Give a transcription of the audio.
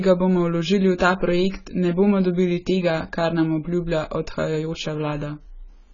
ga bomo vložili v ta projekt ne bomo dobili tega, kar nam obljublja odhajajoča vlada.